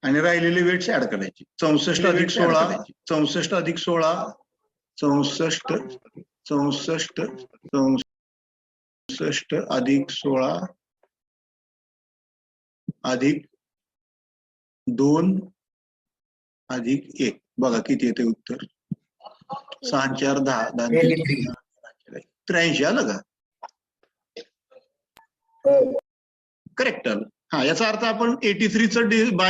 आणि राहिलेले weights add करायचे चौसष्ट अधिक सोळा चौसष्ट चौसष्ट अधिक सोळा अधिक दोन अधिक एक बघा किती येते उत्तर सहा चार दहा दहा त्र्याऐंशी आलं का करेक्ट हो. आलं हा याचा अर्थ आपण एटी थ्रीच